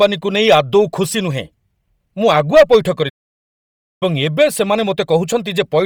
କମ୍ପାନୀକୁ ନେଇ ଆଦୌ ଖୁସି ନୁହେଁ। ମୁଁ ଆଗୁଆ ପଇଠ କରିଥିଲି, ଏବଂ ଏବେ ସେମାନେ ମୋତେ କହୁଛନ୍ତି ଯେ ପଇଠ